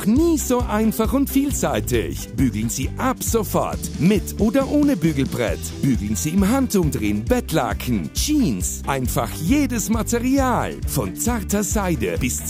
nie so einfach und vielseitig. Bügeln Sie ab sofort, mit oder ohne Bügelbrett. Bügeln Sie im Handumdrehen, Bettlaken, Jeans, alles. Einfach jedes Material. Von zarter Seide bis